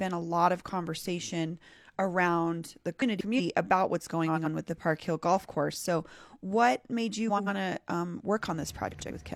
been a lot of conversation around the community about what's going on with the Park Hill Golf Course. So, what made you want to um, work on this project with